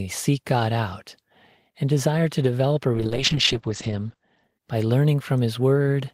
seek God out and desire to develop a relationship with Him by learning from His Word,